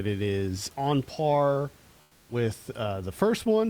it is on par with uh, the first one.